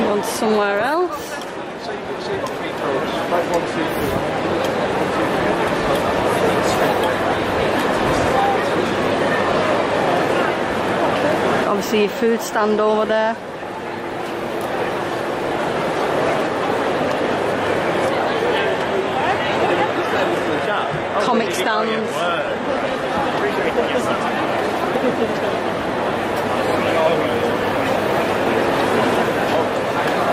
On somewhere else. obviously food stand over there. Comic stands.